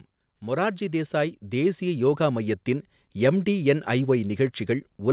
மொரார்ஜி தேசாய் தேசிய யோகா மையத்தின் எம்டிஎன்ஐஒய் நிகழ்ச்சிகள்